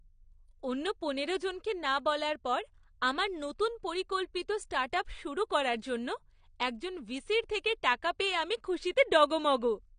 অন্য পনেরো জনকে না বলার পর আমার নতুন পরিকল্পিত স্টার্টআপ শুরু করার জন্য একজন ভিসির থেকে টাকা পেয়ে আমি খুশিতে ডগমগ!